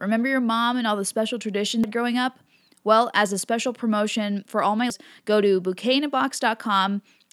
Remember your mom and all the special traditions had growing up? Well, as a special promotion for all my go to bouquetinabox.com